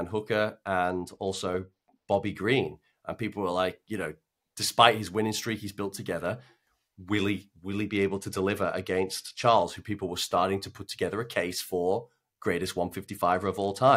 Hooker, and also Bobby Green, and people were like, you know, despite his winning streak he's built together, will he will he be able to deliver against Charles, who people were starting to put together a case for greatest 155er of all time